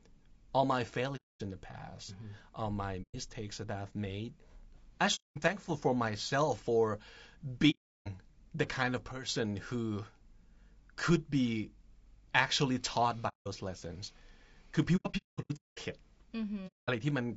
all my failures in the past, mm-hmm. all my mistakes that I've made. Actually, thankful for myself for the kind of person who could be actually taught those lessons คือพี่ว่าพี่เป็นคนรู้จักเข็ดไรที่มัน